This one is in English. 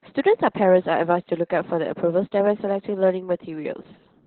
students and parents are advised to look out for the approval stamp when selecting learning materials